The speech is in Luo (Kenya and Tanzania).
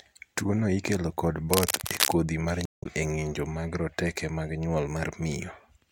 tuo no ikelo kod both e kodhi mar e ng'injo mag roteke mag nyuol mar miyo